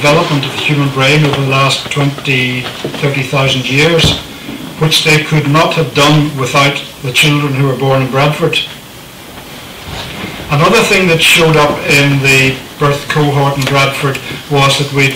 development of the human brain over the last 20, 30,000 years, which they could not have done without the children who were born in Bradford. Another thing that showed up in the birth cohort in Bradford was that we'd